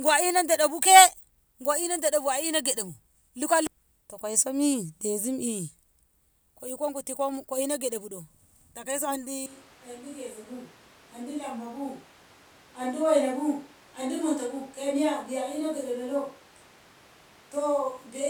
go a ina daɗobu ke go a ina daɗobu a ina gyaɗabu luka. kausomi dezim'i ko iko ko tuko ko ina gyaɗabu do? ta kauso andi gezibu andi lambabu andi wainabu andi muntabu ke miya biya a ina gyaɗau lolo? to be'i-